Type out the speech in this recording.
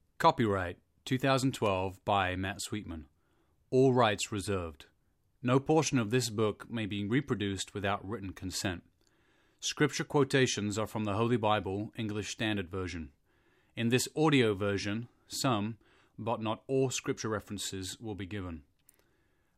Copyright 2012 by Matt Sweetman. All rights reserved. No portion of this book may be reproduced without written consent. Scripture quotations are from the Holy Bible, English Standard Version. In this audio version, some, but not all, scripture references will be given.